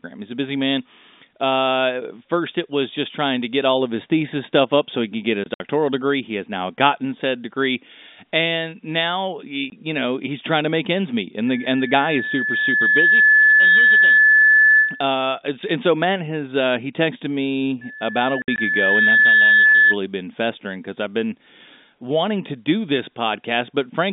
He's a busy man. Uh, first, it was just trying to get all of his thesis stuff up so he could get his doctoral degree. He has now gotten said degree, and now you know he's trying to make ends meet. and the And the guy is super super busy. And here's the thing uh, and so Matt has uh, he texted me about a week ago, and that's how long this has really been festering because I've been wanting to do this podcast, but frankly,